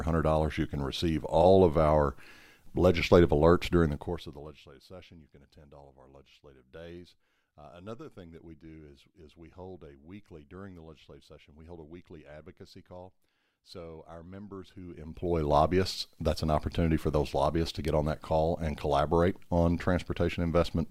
$100. You can receive all of our legislative alerts during the course of the legislative session. You can attend all of our legislative days. Uh, another thing that we do is is we hold a weekly during the legislative session. We hold a weekly advocacy call. So our members who employ lobbyists, that's an opportunity for those lobbyists to get on that call and collaborate on transportation investment